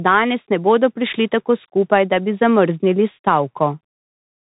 danes ne bodo prišli tako skupaj, da bi zamrznili stavko.